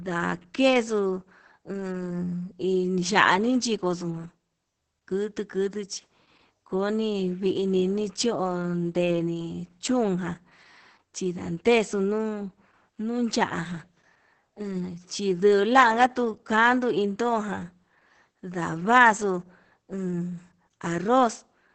ndakexuu uun yani chikoxu kutu kutu chi koni yeni ni cho'o uundeni chún jan, chindatexu nuu, nuu cha'a chilunan ka tuu kanduu intoján ndavaxuu uun arroz